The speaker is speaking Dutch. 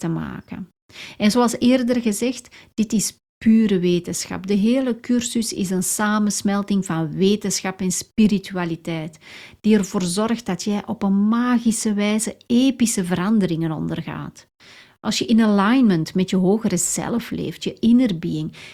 te maken. En zoals eerder gezegd, dit is pure wetenschap. De hele cursus is een samensmelting van wetenschap en spiritualiteit, die ervoor zorgt dat jij op een magische wijze epische veranderingen ondergaat. Als je in alignment met je hogere zelf leeft, je inner being,